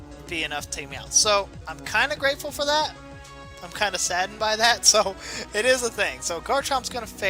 be enough to take me out. So I'm kind of grateful for that. I'm kind of saddened by that, so it is a thing. So Garchomp's going to fade